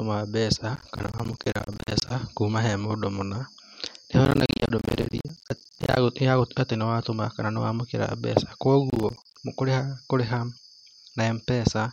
mbeca, kana wamũkĩra mbeca kuuma he mũndũ mũna, nĩ yonanagia ndũmĩrĩri ya atĩ nĩ watũma kana nĩ waamũkĩra mbeca. Kwoguo kũrĩha na M-Pesa